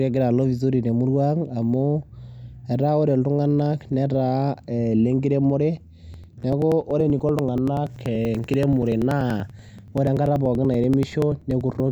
kegira alo vizuri te murua ang amu etaa ore iltunganak netaa ile nkiremore , niaku ore eniko iltunganak enkiremore naa ore enkata pookin nairemisho , nekuroki